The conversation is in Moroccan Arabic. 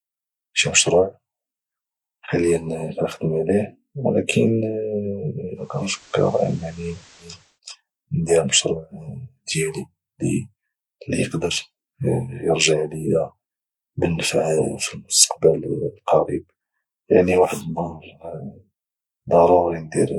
شي مشروع حاليا كانخدم عليه ولكن ديما كنفكر انني ندير مشروع ديالي بوحدي اللي يقدر يرجع علي بالنفع في المستقبل القريب يعني واحد النهار ضروري ندير